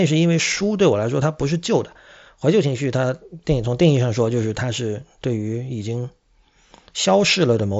是因为书对我来说它不是旧的。怀旧情绪它电影从定义上说就是它是对于已经消逝了的某